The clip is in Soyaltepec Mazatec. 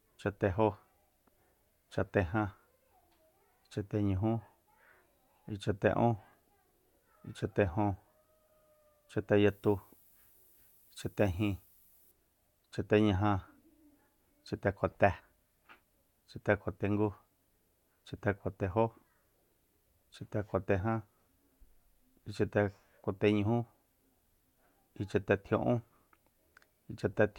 Ichatejó ichatejan ichateñujú ichateún ichatejun uchateyatu ichatejin ichateñaja ichatekjote ichatetengu ichatetejó ichateteján ichateteñujú ichatetjia'ún ichatetjia'úngu